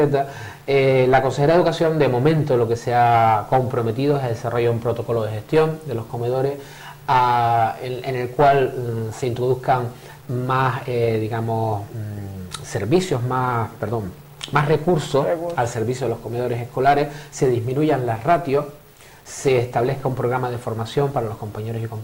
eh, la consejera de Educación de momento lo que se ha comprometido es desarrollo desarrollar un protocolo de gestión de los comedores ah, en, el cual mm, se introduzcan más, eh, digamos, mm, servicios, más, perdón, más recursos, al servicio de los comedores escolares, se disminuyan las ratios, se establezca un programa de formación para los compañeros y